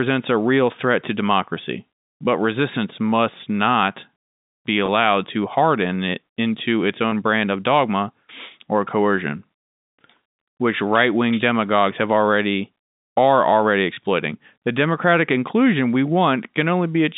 represents a real threat to democracy. But resistance must not be allowed to harden it into its own brand of dogma or coercion, which right wing demagogues have already are already exploiting. The democratic inclusion we want can only be